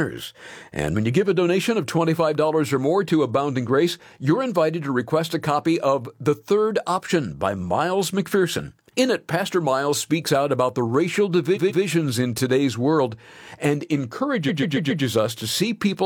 listeners. And when you give a donation of $25 or more to Abounding Grace, you're invited to request a copy of The Third Option by Miles McPherson. In it, Pastor Miles speaks out about the racial divisions in today's world and encourages us to see people